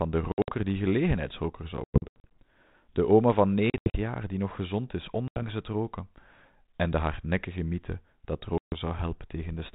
van de roker die gelegenheidsroker zou worden. De oma van 90 jaar die nog gezond is, ondanks het roken. En de hardnekkige mythe dat roken zou helpen tegen de